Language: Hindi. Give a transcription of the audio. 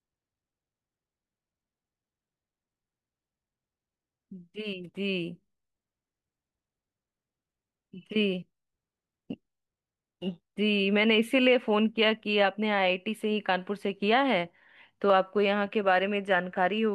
जी जी जी जी मैंने इसीलिए फोन किया कि आपने आईआईटी से ही कानपुर से किया है तो आपको यहाँ के बारे में जानकारी